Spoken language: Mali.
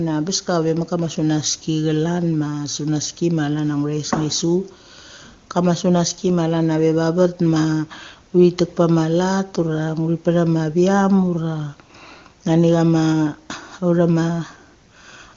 a bes ka ve mek kama sunaski chlan ma, sunaski ma chlan necha authes ti su. Kam a sunaski ma chlan a veve vet ma uthi tek pama let ura uthi tekecha ma vicham ura nangichama autha